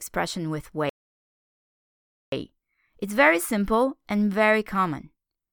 expression with way. It's very simple and very common.